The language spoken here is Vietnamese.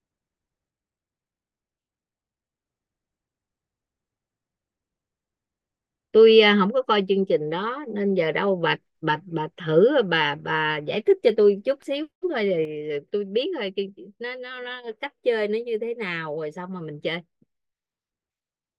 tôi à, không có coi chương trình đó nên giờ đâu bà bà bà thử bà bà giải thích cho tôi chút xíu thôi rồi rồi tôi biết thôi cái- nó nó nó cách chơi nó như thế nào rồi xong mà mình chơi.